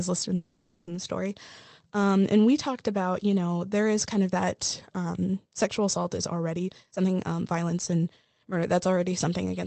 is listed in the story. Um, and we talked about, you know, there is kind of that um, sexual assault is already something, um, violence and murder, that's already something against